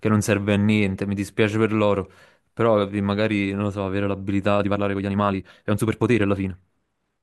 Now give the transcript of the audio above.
che non serve a niente. Mi dispiace per loro. Però, capi, magari, non lo so, avere l'abilità di parlare con gli animali è un superpotere alla fine.